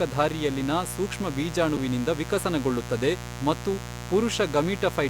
ಸೂಕ್ಷ್ಮ ಬೀಜಾಣುವಿನಿಂದ ವಿಕಸನಗೊಳ್ಳುತ್ತದೆ ಮತ್ತು ಪುರುಷ ಗಮೀಟಫ಼ೈಟ್